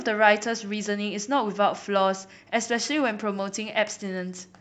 of the writer's reasoning is not without flaws especially when promoting abstinence